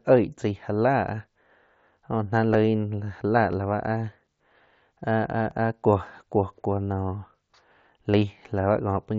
oig tzá já láh jo náh loi náh jáh láh báh áh-áh, cuo-cuo noh laig la báh kóh puo